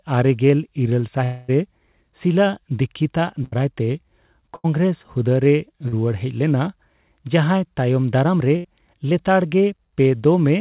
ᱟᱨᱮᱜᱮᱞ ᱤᱨᱟᱹᱞ ᱥᱟᱦᱤᱛ ᱨᱮ ᱥᱤᱞᱟ ᱫᱤᱠᱷᱤᱛᱟᱜ ᱫᱟᱨᱟᱭ ᱛᱮ ᱠᱚᱝᱜᱮᱨᱮᱥ ᱦᱩᱫᱟᱹ ᱨᱮᱭ ᱨᱩᱭᱟᱲ ᱦᱮᱡ ᱞᱮᱱᱟ, ᱡᱟᱦᱟᱭ ᱛᱟᱭᱚᱢ ᱫᱟᱨᱟᱢᱨᱮ ᱞᱮᱛᱟᱲ ᱜᱮ ᱯᱮ ᱫᱢ ᱮ